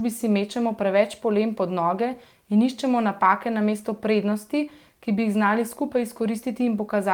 si mečemo preveč polen pod noge in iščemo napake namesto prednosti, ki bi jih znali skupaj izkoristiti in pokazati